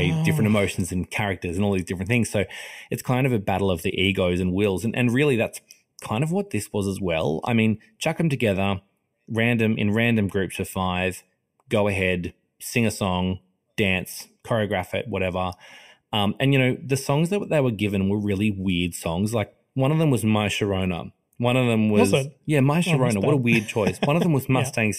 oh. different emotions and characters and all these different things. So it's kind of a battle of the egos and wills. And, and really, that's kind of what this was as well. I mean, chuck them together, random in random groups of five, go ahead, sing a song, dance, choreograph it, whatever. Um, and, you know, the songs that they were given were really weird songs. Like one of them was My Sharona, one of them was, was yeah, My Sharona. Oh, what a weird choice. One of them was Mustang yeah.